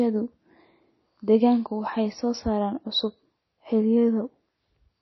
deegaanka wax soo saar cusub oo xilliyeed ah.